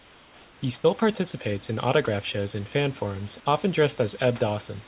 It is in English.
He still participates in autograph shows and fan forums, often dressed as Eb Dawson.